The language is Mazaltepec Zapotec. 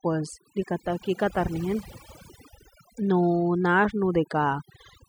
pues dikata dikatar nien no nax xnodeka